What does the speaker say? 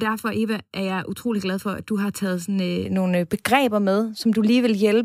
derfor, Eva, er jeg utrolig glad for, at du har taget sådan, øh, nogle begreber med, som du lige vil hjælpe